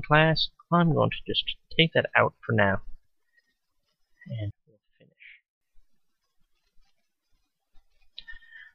class. I'm going to just take that out for now. And we'll finish.